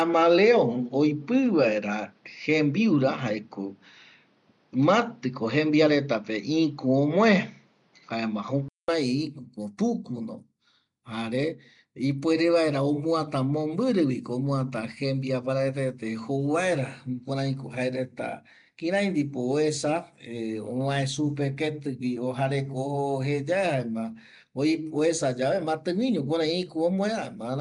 Kamaleon oipƚ vaera jimbiura jaeko matƚko jemiba retape ïku omoe jaema jukurai ikuko pukuno jare ipuere vaera omuata mombƚrƚ guiko omuata jembia paraetete jouvaera jukuraiko jaereta kirai ndipo oesa ovae supe ketƚgui ojareko ojo oiko jeyae jaema oesayae matƚguiño kurai ikü omoe jaema